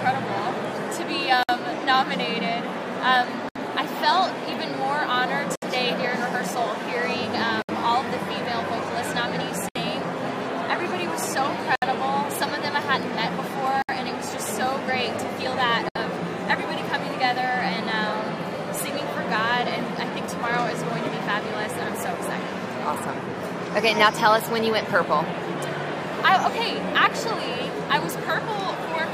incredible to be um, nominated. Um, I felt even more honored today here in rehearsal hearing um, all of the female vocalist nominees sing. Everybody was so incredible. Some of them I hadn't met before and it was just so great to feel that of everybody coming together and awesome. Okay, now tell us when you went purple. I, okay, actually, I was purple for